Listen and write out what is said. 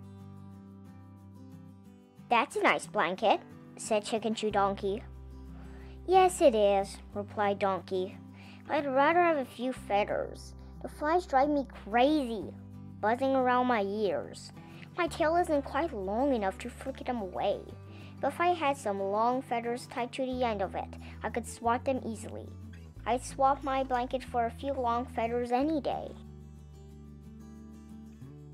That's a nice blanket, said Chicken to Donkey. Yes, it is, replied Donkey. I'd rather have a few feathers. The flies drive me crazy, buzzing around my ears. My tail isn't quite long enough to flick them away. But if I had some long feathers tied to the end of it, I could swat them easily. I'd swap my blanket for a few long feathers any day.